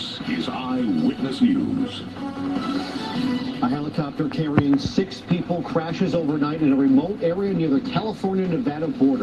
is Eyewitness News. A helicopter carrying six people crashes overnight in a remote area near the California-Nevada border.